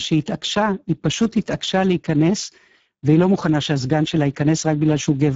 שהיא התעקשה, היא פשוט התעקשה להיכנס, והיא לא מוכנה שהסגן שלה ייכנס רק בגלל שהוא גבר